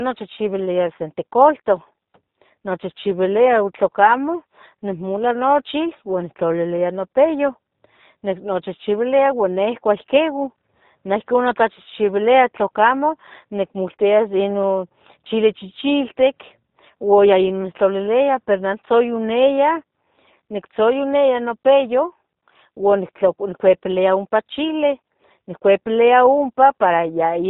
nochihchiuilia se tecaltoh, nochihchiuilia tlocamoh nicmola nochil uan nictlaliliya nopiyoh nicnochihchiuilia uan nicoua iquigo. Neh notlachihchiuilia tlacomoh nicmoltia sayeh inon chili chichiltic uo ya inon nictlalilia, nictzoyonia, nictzoyonia nopiyo uan nicuepelia ompa in chileh, niccuepiliya ompa para ya